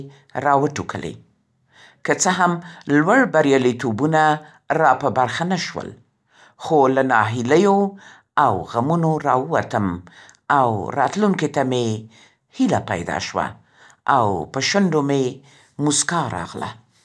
راوټوکلې. که څه هم لوړ بریالیتوبونه راپه برخه نه شول. خو له ناهیلیو او غمونو راووتم او راتلونکې ته مې هیله پیدا شوه او په شونډو مې موسکا راغله.